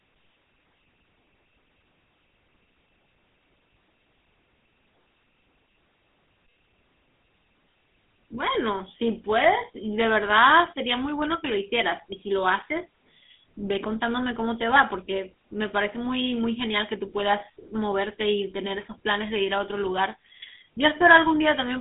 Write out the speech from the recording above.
Bueno, si puedes, y de verdad sería muy bueno que lo hicieras. Y si lo haces, ve contándome cómo te va, porque me parece muy, muy genial que tú puedas moverte y tener esos planes de ir a otro lugar. Yo espero algún día también